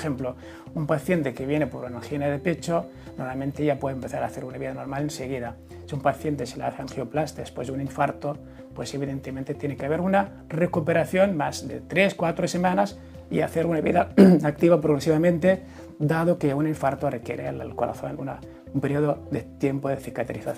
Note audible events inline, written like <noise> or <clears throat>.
ejemplo, un paciente que viene por una angina de pecho, normalmente ya puede empezar a hacer una vida normal enseguida. Si un paciente se le hace angioplastia después de un infarto, pues evidentemente tiene que haber una recuperación más de 3-4 semanas y hacer una vida <clears throat> activa progresivamente, dado que un infarto requiere al corazón un periodo de tiempo de